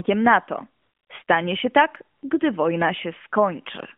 NATO. Stanie się tak, gdy wojna się skończy.